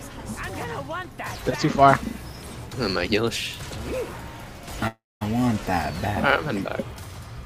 That's too far. Oh my gosh. I'm want that back. I'm heading back.